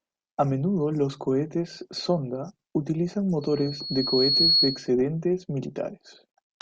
A menudo los cohetes sonda utilizan motores de cohetes de excedentes militares.